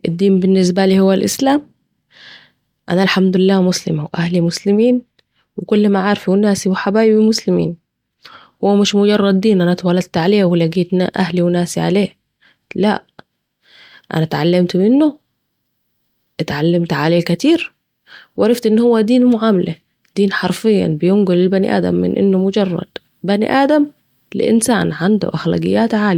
الدين بالنسبالي هو الاسلام ، أنا مسلمة الحمدلله واهلي مسلمين و كل معارف وناسي و حبايبي مسلمين ، وهو مش مجرد دين أنا اتولدت عليه و لقيت اهلي وناسي عليه لأ أنا اتعلمت منه اتعلمت عنليه كتير وعرفت ان هو دين معامله دين حرفياً بينقل البني آدم من مجرد انه بني ادم لإنسان عنده اخلاقيات